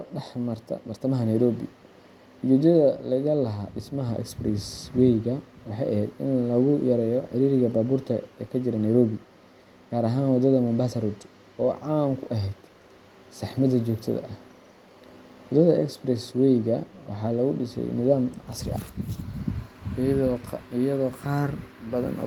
dhex marta bartamaha Nairobi. Ujeedada laga lahaa dhismaha Expressway-ga waxay ahayd in lagu yareeyo ciriiriga baabuurta ee ka jiray Nairobi, gaar ahaan wadada Mombasa Road oo caan ku ahayd saxmada joogtada ah. Wadada Expressway-ga waxaa lagu dhisay nidaam casri ah, iyadoo qaar badan oo